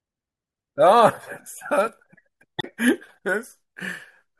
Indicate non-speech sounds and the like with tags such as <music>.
<laughs> اه بس بس